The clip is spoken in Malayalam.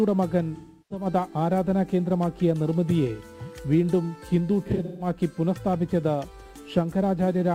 മകൻ ബുദ്ധമത ആരാധനാ കേന്ദ്രമാക്കിയ നിർമ്മിതിയെ വീണ്ടും ഹിന്ദു ക്ഷേത്രമാക്കി പുനഃസ്ഥാപിച്ചത് ശങ്കരാചാര്യരാണെന്ന്